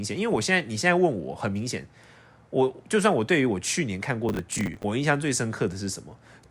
显，因为我现在你现在问我，很明显，我就算我对于我去年看过的剧，我印象最深刻的是什么？